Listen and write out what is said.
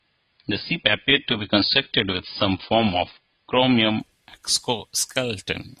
The ship appeared to be constructed with some form of chromium exoskeleton.